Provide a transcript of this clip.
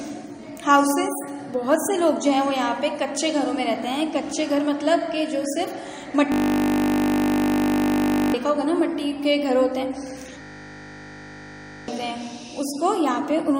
houses बहुत से लोग जो हैं वो यहाँ पे कच्चे घरों में रहते हैं कच्चे घर मतलब कि जो सिर्फ मिट्टी देखा होगा ना मट्टी के घर होते हैं होते हैं उसको यहाँ पे उन्होंने